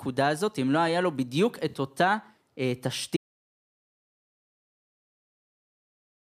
לנקודה הזאת אם לא היה לו בדיוק את אותה אה, תשתית